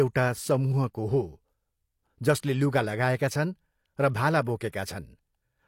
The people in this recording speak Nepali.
एउटा समूहको हो, जसले लुगा लगाएका छन् र भाला बोकेका छन्,